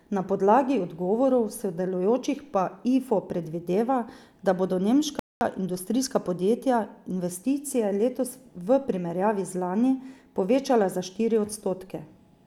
Na podlagi odgovorov sodelujočih pa Ifo predvideva, da bodo nemška industrijska podjetja investicije letos v primerjavi z lani povečala za štiri odstotke.